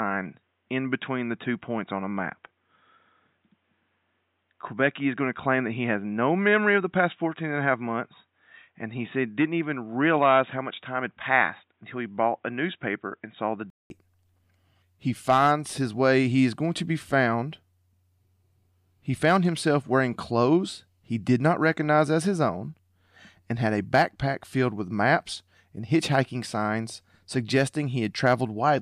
line in between the two points on a map. Kubacki is going to claim that he has no memory of the past 14 and a half months, and he said didn't even realize how much time had passed until he bought a newspaper and saw the date. He finds his way, he is going to be found. He found himself wearing clothes he did not recognize as his own and had a backpack filled with maps, and hitchhiking signs suggesting he had traveled widely.